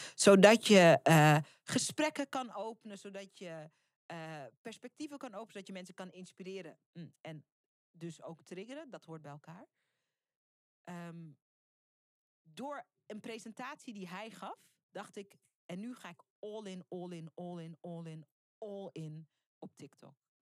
zodat je gesprekken kan openen. Zodat je perspectieven kan openen. Zodat je mensen kan inspireren. Mm, en dus ook triggeren. Dat hoort bij elkaar. Ehm, door een presentatie die hij gaf, dacht ik. En nu ga ik all in, all in, all in, all in, all in op TikTok.